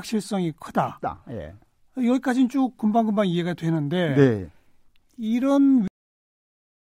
불확실성이 크다. 예. 여기까지는 쭉 금방금방 이해가 되는데 네. 이런